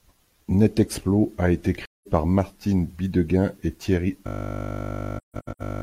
Netexplo a été créé par Martine Bidegain et Thierry